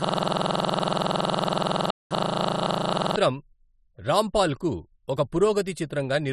చిత్రం రాంపాల్కు ఒక పురోగతి చిత్రంగా